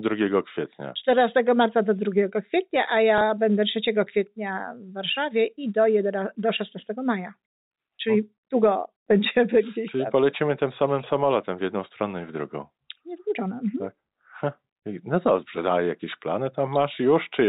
2 kwietnia. 14 marca do 2 kwietnia, a ja będę 3 kwietnia w Warszawie i do, 11, do 16 maja. Czyli o. długo będziemy gdzieś Czyli tam. polecimy tym samym samolotem w jedną stronę i w drugą. Nie Niewykluczone. Mhm. Tak. No to dalej jakieś plany tam masz już, czy